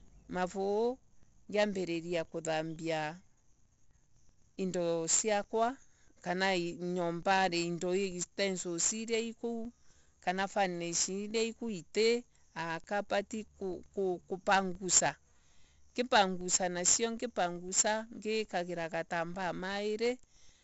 Alafu. ngiambiriria kuthambia indo siakwa. Kana nyombari indo utensos iria ikoo. kana tunish iria iku iti. A kabati kupangwa naipangusa nasio ngipangusa ngikagira gitambaa mairi